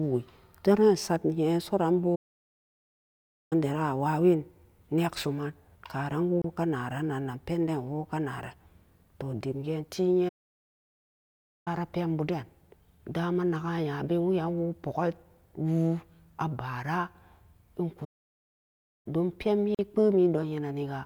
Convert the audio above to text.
wuki donan sat e yen so an bo andaran ma wa'awen neksumen karan wo ka naran nan na pen den wo ka na ran toh dem gen ti e'yen nesara pen bu den dama naka yabe weyan wo pukenwu'e a bara kun don pen kpeo mi don yene nega